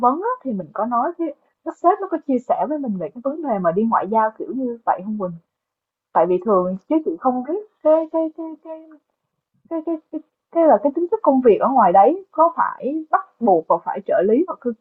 vấn á, thì mình có nói cái các sếp nó có chia sẻ với mình về cái vấn đề mà đi ngoại giao kiểu như vậy không Quỳnh? Tại vì thường chứ chị không biết cái cái cái cái Cái cái cái cái là cái tính chất công việc ở ngoài đấy có phải bắt buộc và phải trợ lý hoặc thư